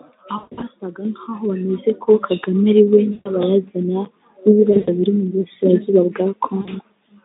Aho basaga nk’aho bemeza ko Kagame ariwe nyirabayazana w’ibibazo biri mu burasirazuba bwa Congo